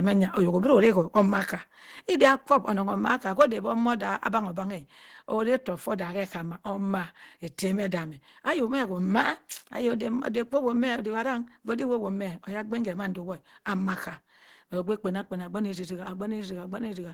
ivo oyok obiro ora ko omakka ida akup onnon omakka kuda bi ku aban-nna ora ottokh fo odaak ke okka-ma oma ettem edam-e ayio mẹ ku ma ayio mada owọ me oyadin kemando wo makka obgh kpannakpa a ganni ezi ezi cha ganni ezisiga